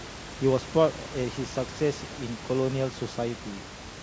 he was proud of his success in colonial society